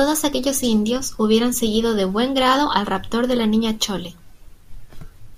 todos aquellos indios hubieran seguido de buen grado al raptor de la Niña Chole.